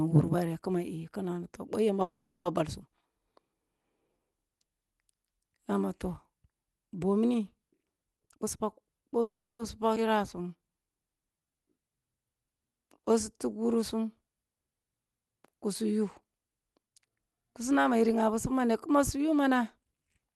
nungu wuro bare ku ma eh kina a boh yamba bolsum, na me toh boh mini boh su tigh wurisum ku su yu, kuma su yu mana